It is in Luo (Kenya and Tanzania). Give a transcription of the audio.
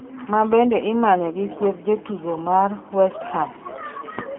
mabende imanyo gi kweth jotugo mar west ham